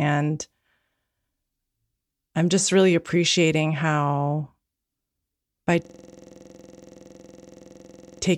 And I'm just really appreciating how by taking